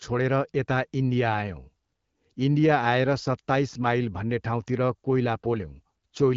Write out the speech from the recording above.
छोडेर यता इन्डिया आयौँ। इन्डिया आएर सत्ताइस माइल भन्ने ठाउँतिर कोइला पोल्यौँ, चोइली